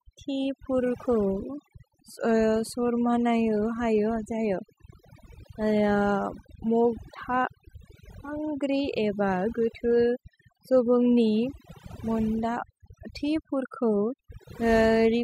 नोजुर्थिपुर्को सोर्मनयु हयो जयो। मो त अन्ग्रि एव गुतु सोबोन्ग्नि मोन्दथिपुर्को